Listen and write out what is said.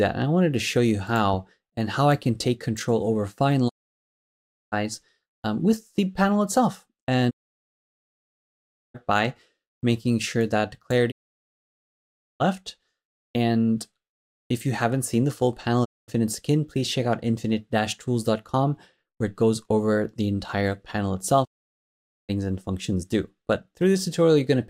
that. And I wanted to show you how and how I can take control over fine eyes um, with the panel itself. And by making sure that clarity left. And if you haven't seen the full panel Infinite Skin, please check out infinite-tools.com where it goes over the entire panel itself settings and functions do. But through this tutorial, you're going to